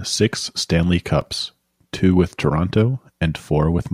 six Stanley Cups, two with Toronto and four with